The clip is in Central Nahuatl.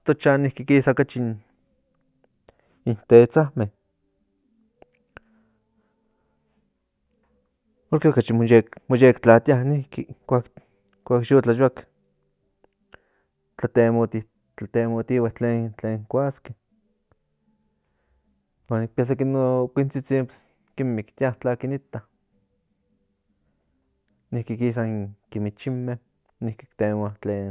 yolkatsitsin den kate itek in atl más den i ni kin ixmati seki itoka ballenatin nonke nen huehuei yo nik kiitak ipan tele inkon yatinemi nen huehuei tlapoa nin kamak huan kin nenkua ocseki nen miek incon nen miek kinkua in michin yatinemi itek in atl maka yatinemi de nen mieke le ocseki mo chantia oksekan pero in yehuan niki yatinemi de ixmieke huan kuak kiahui nikan kuak o ni katka ni chochokotzin kuak o kiahuia o nen hueyaya in antepopolokame in nonke ot tocaya yin ranatin yo tlatlakatia nonke nen tsetsekuintinemi huan niki ke mo kuikatia tsekuini tlapoa nin kamak huan ni nenepil kikua ocseki yolkame de chokotzitzin huan niki hueya seki ocuilinme niki in nonke tlacha amo ki pía ni huesos san inkon yatinemi mo nen olinitinemi in non ka kan yo kia inkon ke nen tlatlakati niki huan kate mieke kan itek in atl kate ocseki itoka delfín in non